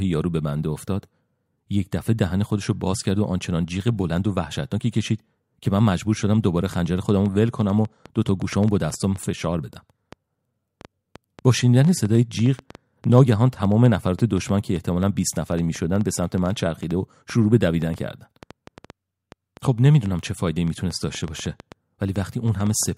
یارو به بنده افتاد یک دفعه دهن خودش باز کرد و آنچنان جیغ بلند و وحشتناکی کشید که من مجبور شدم دوباره خنجر خودم ول کنم و دوتا گوشامو با دستم فشار بدم با شنیدن صدای جیغ ناگهان تمام نفرات دشمن که احتمالا 20 نفری شدن به سمت من چرخیده و شروع به دویدن کردن خب نمیدونم چه فایده میتونست داشته باشه ولی وقتی اون همه سپر